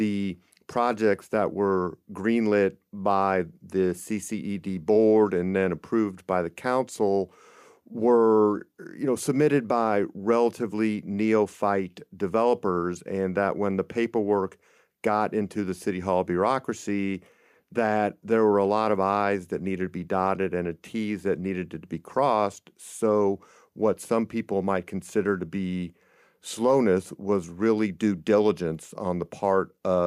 the projects that were greenlit by the CCED board and then approved by the council were you know submitted by relatively neophyte developers and that when the paperwork got into the city hall bureaucracy that there were a lot of i's that needed to be dotted and a t's that needed to be crossed so what some people might consider to be slowness was really due diligence on the part of